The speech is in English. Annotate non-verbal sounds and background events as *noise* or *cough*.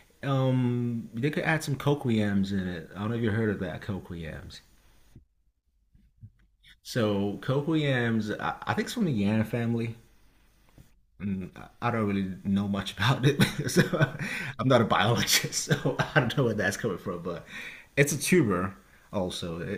Um, they could add some cocoyams in it. I don't know if you heard of that cocoyams. So cocoyams, I, I think it's from the yam family. Mm, I I don't really know much about it. *laughs* so I'm not a biologist, *laughs* so I don't know where that's coming from. But it's a tuber. Also, it,